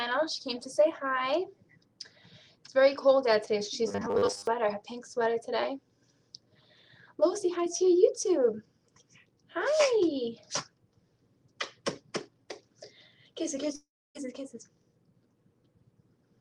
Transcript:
channel. She came to say hi. It's very cold out today, so she's in her little sweater, her pink sweater today. Lola, say hi to your YouTube. Hi. Kisses, kisses, kisses, kisses.